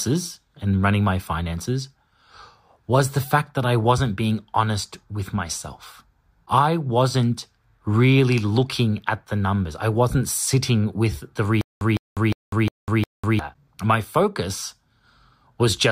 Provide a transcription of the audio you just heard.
businesses and running my finances was the fact that I wasn't being honest with myself. I wasn't really looking at the numbers. I wasn't sitting with the at. My focus was just